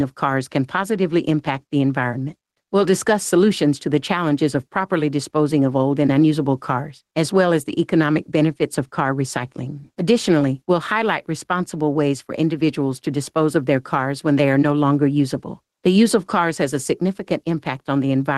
of cars can positively impact the environment. We'll discuss solutions to the challenges of properly disposing of old and unusable cars, as well as the economic benefits of car recycling. Additionally, we'll highlight responsible ways for individuals to dispose of their cars when they are no longer usable, the use of cars has a significant impact on the